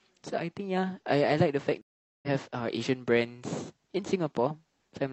so I think ya I I like the fact have our Asian brands in Singapore so I'm